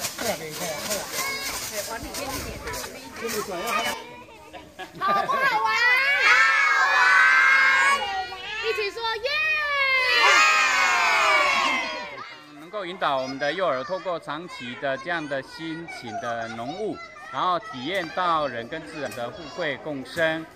往里面一点，这好不好玩？好玩，一起说，耶！引导我们的幼儿透过长期的这样的辛勤的农务，然后体验到人跟自的互惠共生，